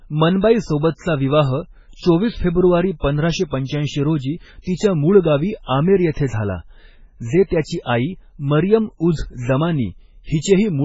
मनबाई सोबतचा विवाह चोवीस फेब्रुवारी पंधराशे पंचाऐंशी रोजी तिच्या मूळ गावी आमेर येथे झाला, जे त्याची आई मरियम उझ जमानी हिचेही